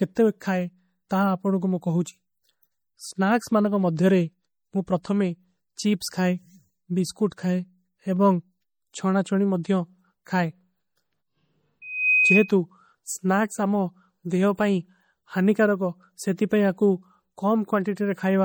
କିତ୍ତେ ଵେ ଖାଏ ତହାଂ ଆପଡୋଂ। କୋ ମୁ କହୂଁ ଜୀ ସ୍ନାକ୍ସ ମାନଗ ମଧ୍ଯରେ ମୁ ପ୍ରଥମେ ଚୀପ୍ସ ଖାଏ ବୀସକୂଟ ଖାଏ। ଔର ଛଣା ଛଣୀ ମଧ୍ଯୋଂ ଖାଏ ଜେହେ ତୁ ସ୍ନାକ୍ସ ଅମୋ ଦେହୋ ପାଇଂ ହାନୀ କରୋ କୋ। ସେଥୀ ପାଯା କୂ କୌମ କ୍ଵାଂଟିଟୀର ଖାଏଵା